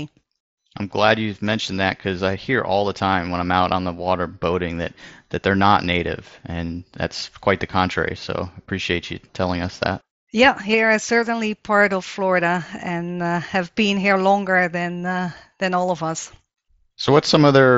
I'm glad you've mentioned that because I hear all the time when I'm out on the water boating that, that they're not native, and that's quite the contrary. So appreciate you telling us that. Yeah, here is certainly part of Florida, and uh, have been here longer than uh, than all of us. So, what's some of their